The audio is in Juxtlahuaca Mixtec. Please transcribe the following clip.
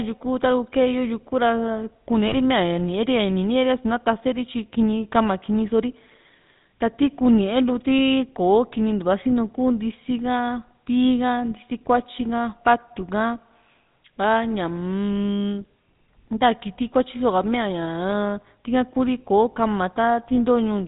yuku tuku kee yo yuku ra kuneri mia nie´ri ra ine´ri asu na taseeri tyi kini Kama kiini so ri ta ti kuu nee lu ti kò´o kinintuva sinu ku ntisi ka pí´i ha ntisi kuatyi ka patu ka a ñaa-m nta kiti kuatyi so ka miia ñaa tika Kuri kò´o Kama ta ti nto ñuu